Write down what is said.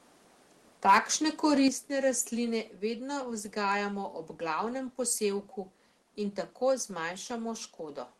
Takšne koristne rastline vedno vzgajamo ob glavnem posevku in tako zmanjšamo škodo.